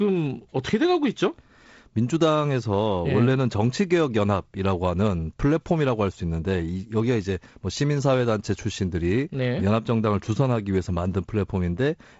지금 어떻게 돼가고 있죠? 민주당에서 예. 원래는 정치개혁연합이라고 하는 플랫폼이라고 할 수 있는데 이, 여기가 이제 뭐 시민사회단체 출신들이 네. 연합정당을 주선하기 위해서 만든 플랫폼인데